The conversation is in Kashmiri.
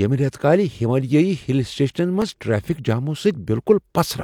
یٔمہ ریتہ کالہِ ہمالیٲیی ہل سٹیشنن منز ٹریفک جامو سۭتۍ بالکل پسرٕ